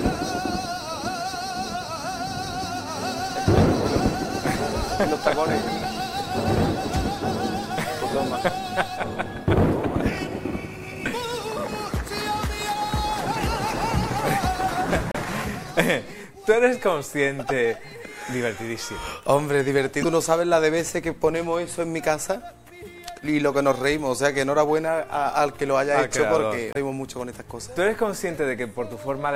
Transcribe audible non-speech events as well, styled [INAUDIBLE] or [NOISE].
[LAUGHS] Tú eres consciente. Divertidísimo. Hombre, divertidísimo. tú no sabes la de veces que ponemos eso en mi casa y lo que nos reímos. O sea, que enhorabuena al que lo haya hecho porque reímos mucho con estas cosas. ¿Tú eres consciente de que por tu forma de